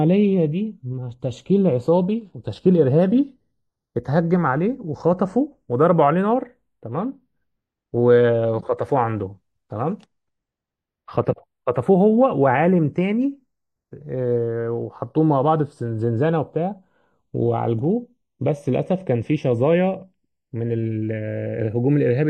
العملية دي تشكيل عصابي وتشكيل إرهابي اتهجم عليه وخطفه وضربوا عليه نار تمام و- وخطفوه عندهم تمام خطف خطفوه هو وعالم تاني آه، وحطوهم مع بعض في زن- زنزانة وبتاع وعالجوه بس للأسف كان في شظايا من ال- آه، الهجوم الإرهابي